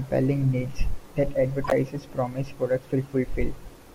"compelling needs" that advertisers promise products will fulfill.